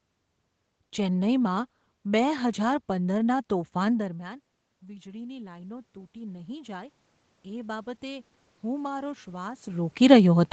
ચેન્નાઈમાં બે હજાર પંદરના તોફાન દરમિયાન વીજળીની લાઈનો તૂટી નહીં જાય એ બાબતે હું મારો શ્વાસ રોકી રહ્યો હતો.